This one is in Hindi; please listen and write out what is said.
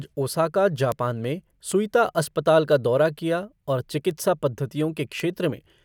ओसाका, जापान में सुइता अस्पताल का दौरा किया और चिकित्सा पद्धतियों के क्षेत्र में